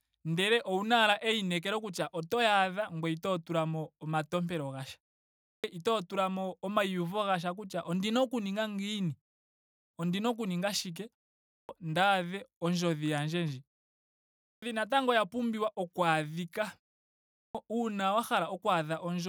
ndele owuna ashike einekelo kutya otoyi adha ngweye itoo tulapo omatompelo gasha. itoo tulamo omaiuvo gasha kutya ondina oku ninga ngiini ondina oku ninga shike ndi adhe ondjodhi yandje ndji. Ondjodhi natango oya pumbiwa okwaadhika uuna wa hala okwaadha